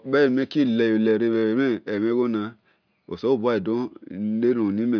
hoya osalobua gha doheromhoni